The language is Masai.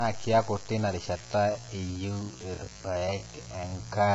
Naa kiaku teina rishata eyieu irpaek enkare